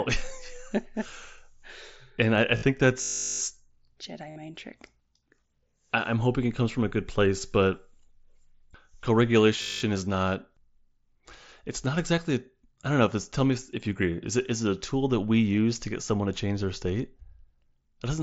and I, I, think that's Jedi mind trick. I, I'm hoping it comes from a good place, but co-regulation is not it's not exactly I don't know if it's tell me if, you agree. Is it is it a tool that we use to get someone to change their state? That doesn't